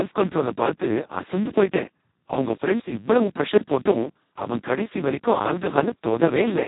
Self கண்ட்ரோல்ல பாத்து அசந்து போயிட்டேன். அவங்க ஃபிரெண்ட்ஸ் இவ்வளவு பிரஷர் போட்டும், அவன் கடைசி வரைக்கும் ஆல்கஹால தொடவே இல்ல.